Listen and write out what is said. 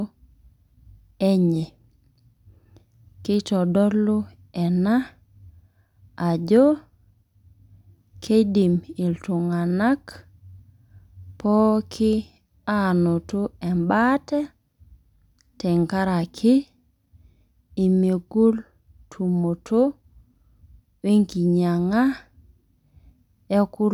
enye. keitodolu ena ajo, keidim iltunganak pookin aanoto ebaata tenkaraki nemegol tumoto we nkinyianga ekulo.